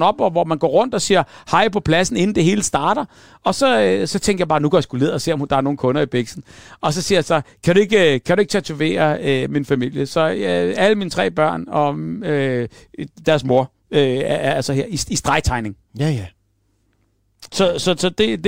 op, og hvor man går rundt og siger hej på pladsen, inden det hele starter. Og så, øh, så tænker jeg bare, nu går jeg sgu ned og ser, om der er nogle kunder i bæksen. Og så siger jeg så, kan du ikke, øh, kan du ikke tatovere øh, min familie? Så øh, alle mine tre børn og øh, deres mor øh, er altså her i, i stregtegning. Ja, ja. Så, så, så det, det